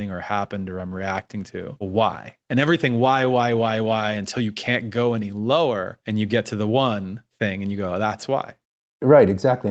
or happened or I'm reacting to. Well, why? And everything why, why, why, why until you can't go any lower and you get to the one thing and you go, oh, that's why. Right, exactly.